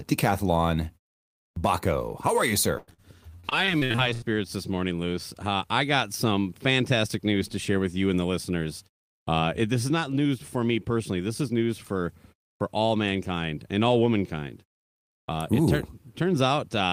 Decathlon, Baco. How are you, sir? I am in high spirits this morning, Luce. Uh, I got some fantastic news to share with you and the listeners. Uh, it, this is not news for me personally. This is news for for all mankind and all womankind. Uh, it ter- turns out,